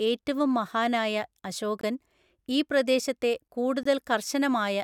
ഏറ്റവും മഹാനായ അശോകൻ, ഈ പ്രദേശത്തെ കൂടുതല്‍ കര്‍ശനമായ